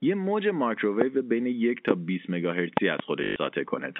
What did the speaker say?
یه موج مایکروویو بین یک تا 20 مگاهرتزی از خودش ساطع کنه تا